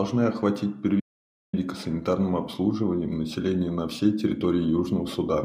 должны охватить первичным медико-санитарным обслуживанием население на всей территории Южного Судана.